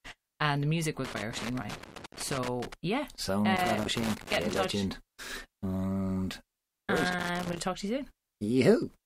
And the music was by Oisin Ryan. So yeah, so uh, Oisin, get in touch. Legend. And, right. and we'll talk to you soon. Yahoo!